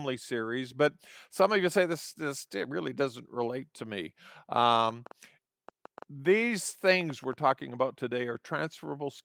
series, but some of you say this, this really doesn't relate to me. Um, these things we're talking about today are transferable